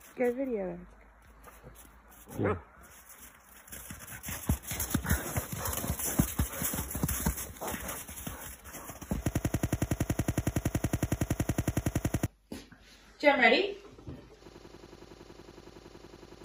Go video it. Jim, ready?